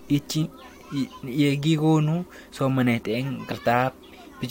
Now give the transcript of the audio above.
itchini ye kikonu somanet eng' kasarab